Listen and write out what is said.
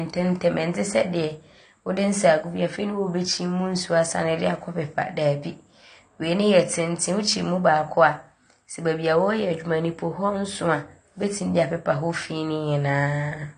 ntɛmntɛm ɔnte sɛ deɛ wode nsaago bi afei ne wɔɔbɛkyim mu nsuo ansa ne wode akɔpepa daabi. Wei ne yɛ tenten wokyim mu baako a, sɛ baabi a wɔɔyɛ adwuma ne mpo hɔ nso a wobɛtim de apepa hɔ fii ne nyinaa.